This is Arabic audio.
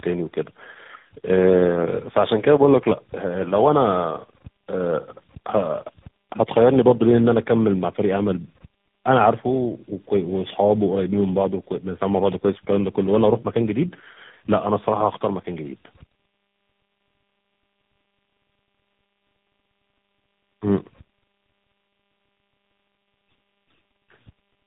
تاني وكده آه، فعشان كده بقول لك لا آه، لو انا آه، ه- هتخيرني برضو بين ان انا اكمل مع فريق عمل انا عارفه وكوي- واصحابه قريبين من بعض وكوي- بنسمع مع بعض كويس والكلام ده كله ولا اروح مكان جديد لا انا الصراحه هختار مكان جديد مم.